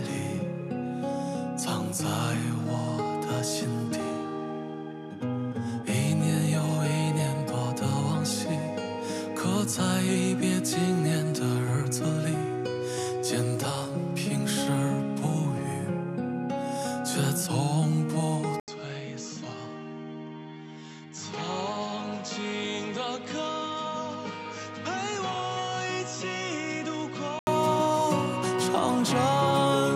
历，藏在我的心底。一年又一年，多的往昔，刻在一别经年的日子里，简单平时不语，却从不褪色。曾经的歌。